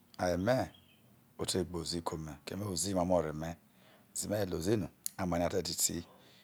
aye me ote gbeozi ke ome ozi emamo ore me me lo ozi no ai omara a teda itimai